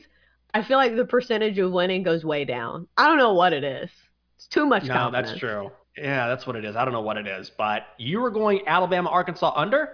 I feel like the percentage of winning goes way down. I don't know what it is. It's too much. No, confidence. that's true. Yeah, that's what it is. I don't know what it is, but you were going Alabama, Arkansas under.